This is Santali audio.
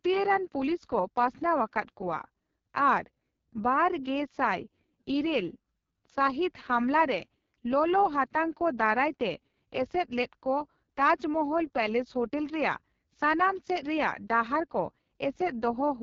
ᱦᱟᱹᱛᱭᱟᱹᱨ ᱟᱱ ᱯᱩᱞᱤᱥ ᱠᱚ ᱯᱟᱥᱱᱟᱣ ᱟᱠᱟᱫ ᱠᱚᱣᱟ, ᱟᱨ ᱒᱐᱐᱘ ᱥᱟᱹᱦᱤᱛ ᱦᱟᱢᱞᱟ ᱨᱮ ᱞᱚᱞᱚᱦᱟᱛᱟᱝ ᱠᱚ ᱫᱟᱨᱟᱭ ᱛᱮ ᱮᱥᱮᱫ ᱞᱮᱫ ᱠᱚ ᱛᱟᱡᱽᱢᱚᱦᱚᱞ ᱯᱮᱞᱮᱥ ᱦᱳᱴᱮᱞ ᱨᱮᱭᱟᱜ ᱥᱟᱱᱟᱢ ᱥᱮᱪ ᱨᱮᱭᱟᱜ ᱰᱟᱦᱟᱨ ᱠᱚ ᱮᱥᱮᱫ ᱫᱚᱦᱚ